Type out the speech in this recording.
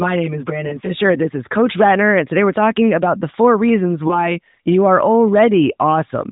My name is Brandon Fisher. This is Coach Ratner. And today we're talking about the four reasons why you are already awesome.